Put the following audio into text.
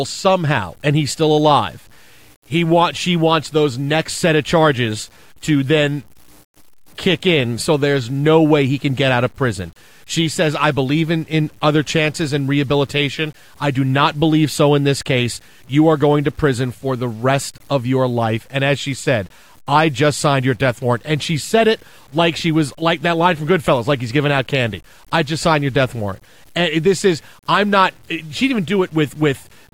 somehow and he's still alive, he wants she wants those next set of charges to then kick in so there's no way he can get out of prison. She says, I believe in, in other chances and rehabilitation. I do not believe so in this case. You are going to prison for the rest of your life. And as she said, I just signed your death warrant. And she said it like she was like that line from Goodfellas, like he's giving out candy. I just signed your death warrant. And this is, I'm not, eh, she didn't even do it with, with,